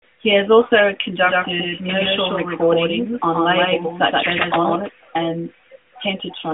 He has also conducted commercial recordings on labels such as Onyx and Pentatone.